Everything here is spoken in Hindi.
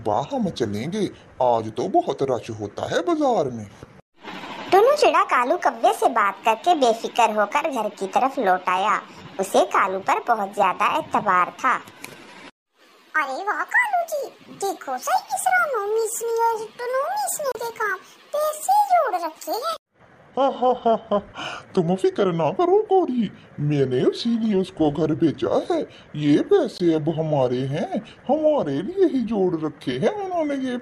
सुबह हम चलेंगे आज तो बहुत रश होता है बाजार में दोनों चिड़ा कालू कब्बे से बात करके बेफिक्र होकर घर की तरफ लौट आया उसे कालू पर बहुत ज्यादा एतबार था अरे वाह कालू जी देखो सही इस रोमोमिस ने और टोनोमिस ने के काम पैसे जोड़ रखे हैं हा हा हा हाँ। तुम फिक्र ना करो गौरी मैंने इसीलिए उसको घर भेजा है ये पैसे अब हमारे हैं हमारे लिए ही जोड़ रखे हैं उन्होंने ये